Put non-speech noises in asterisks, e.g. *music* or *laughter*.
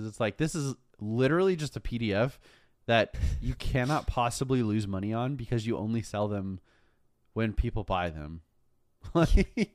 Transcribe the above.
it's like this is literally just a PDF that you *laughs* cannot possibly lose money on because you only sell them when people buy them. it's